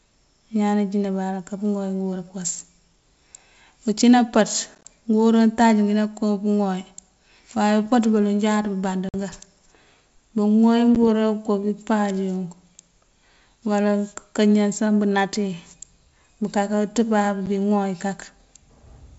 ñáan najín nabáaráari aká pёŋooy ngёwoorá kёwas. Ucí napaţ ngёwoorá untáajá ngina koon pёŋooy waye upaţ baloŋ jáaţá bёbandan ngaŋ. Baŋooy ngёwoorá ko bí páaj unk wala kañan sá bёnátee nukaká ţёpáa nёbíi ŋooy kak.